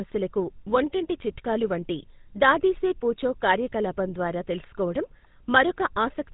సమస్యలకు వంటింటి చిట్కాలు వంటి, దాదీ సే పూఛో కార్యకలాపం ద్వారా తెలుసుకోవడం మరొక